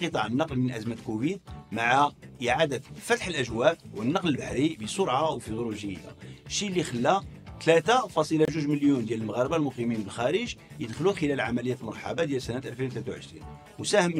قطاع النقل من ازمه كوفيد مع اعاده فتح الاجواء والنقل البحري بسرعه وفي ظروف جيده الشيء اللي خلى 3.2 مليون ديال المغاربه المقيمين بالخارج يدخلوا خلال عمليه مرحبا ديال سنه 2023 وساهم من